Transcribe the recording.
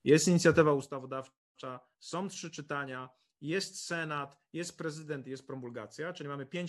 jest inicjatywa ustawodawcza, są trzy czytania, jest Senat, jest prezydent, jest promulgacja, czyli mamy pięć